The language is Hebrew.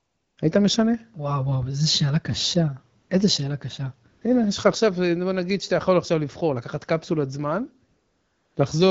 היית משנה? וואו, וואו, איזו שאלה קשה. איזו שאלה קשה. הנה, יש לך עכשיו, בוא נגיד שאתה יכול עכשיו לבחור, לקחת קפסולת זמן, לחזור